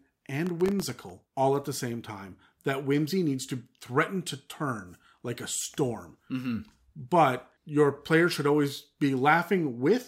and whimsical all at the same time. That whimsy needs to threaten to turn like a storm. Mm-hmm. But your player should always be laughing with